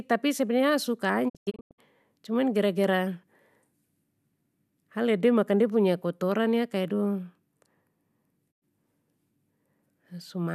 tapi sebenarnya a suka anjing, cuman gara gara, ha lihat de makan de punya kotoran ni ha kaya aduh. Ha su